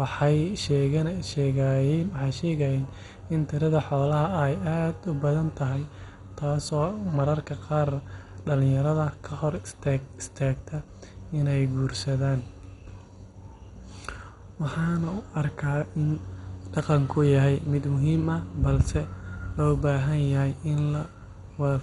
waxay sheegayeen in tirada xoolaha ay aad u badan tahay, taasoo mararka qaar dhalinyarada ka hor istaagta inay guursadaan. Waxaan u arkaa in dhaqanku yahay mid muhiim ah, balse loo baahan yahay in la